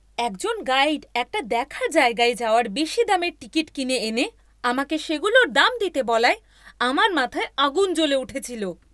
একজন গাইড একটা দেখার জায়গায় যাওয়ার বেশি দামের টিকিট কিনে এনে আমাকে সেগুলোর দাম দিতে বলায় আমার মাথায় আগুন জ্বলে উঠেছিল।